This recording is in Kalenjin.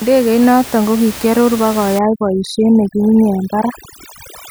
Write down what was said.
Indegeit noton kokikioror kobakoyai boishet nekiunye eng barak.